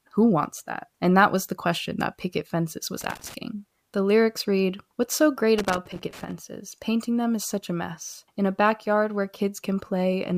Who wants that? And that was the question that Picket Fences was asking. The lyrics read What's so great about picket fences? Painting them is such a mess. In a backyard where kids can play and